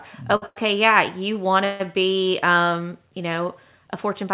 mm-hmm. okay yeah you want to be um you know a fortune